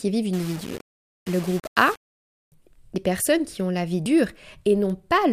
qui vivent une vie dure. Le groupe A, des personnes qui ont la vie dure et n'ont pas